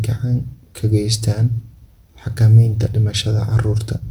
gacan ka geystaan ??xakamaynta dhimashada carruurta.